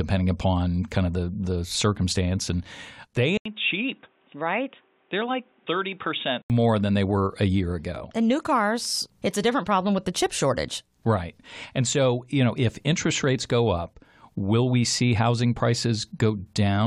depending upon kind of the the circumstance and they ain't cheap right they're like 30% more than they were a year ago. And new cars, it's a different problem with the chip shortage. Right. And so, you know, if interest rates go up, will we see housing prices go down?